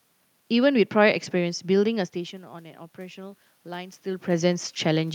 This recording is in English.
even with prior experience building a station on an operational line still presents challenges